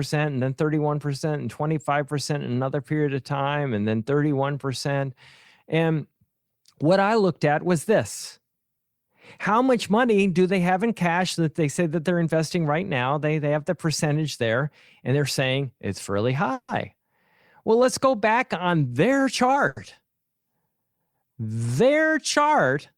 and then 31% and 25% in another period of time and then 31%. And what I looked at was this. How much money do they have in cash that they say that they're investing right now? They they have the percentage there and they're saying it's really high. Well, let's go back on their chart their chart